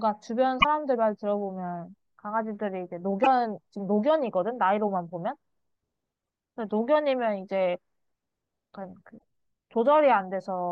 뭔가 주변 사람들 말 들어보면 강아지들이 이제 노견 지금 노견이거든 나이로만 보면 근데 노견이면 이제 약간 그 조절이 안 돼서